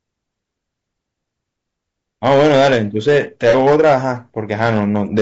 Ah, bueno, dale. Entonces te hago otra, ajá, porque ajá, no, no, de